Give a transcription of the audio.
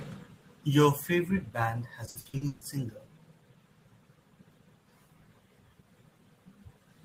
Your favorite band has a female singer.